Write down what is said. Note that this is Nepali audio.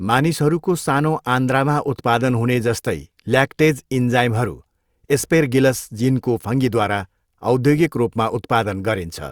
मानिसहरूको सानो आन्द्रामा उत्पादन हुने जस्तै ल्याक्टेज इन्जाइमहरू एस्पेरगिलस जिनको फङ्गीद्वारा औद्योगिक रूपमा उत्पादन गरिन्छ।